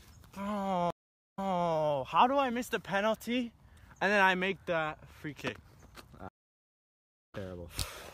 Oh, how do I miss the penalty? And then I make the free kick. Ah, terrible.